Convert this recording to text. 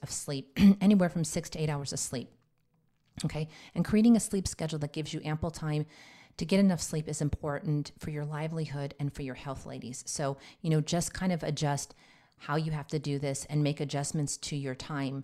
of sleep, anywhere from six to eight hours of sleep. Okay, and creating a sleep schedule that gives you ample time to get enough sleep is important for your livelihood and for your health, ladies. So, you know, just kind of adjust how you have to do this and make adjustments to your time